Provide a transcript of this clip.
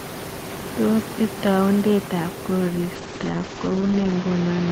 Tos itaundetab koristob kounee nguno eng